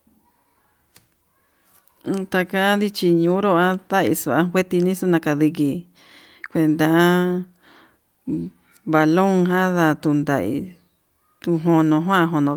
Takadi chiñuru ataixu akueti nixuu ndaka neki, kuenta balón jan ndatuntai tu njunu kuan ndunu